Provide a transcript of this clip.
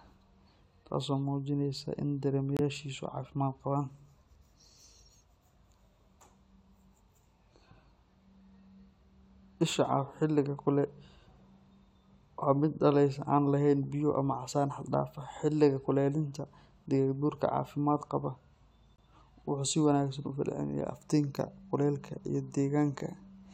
taas oo muujinaysa in dareemayaashiisu caafimaad qabaan. Isha caafimaad qabta waa mid dhalaalaysa, aan lahayn biyo ama casaan xad dhaaf ah. Xiliga kulaylinta, digaagduurka caafimaad qaba wuxuu si wanaagsan uga falcelinayaa iftiinka, kulaylka iyo deegaanka,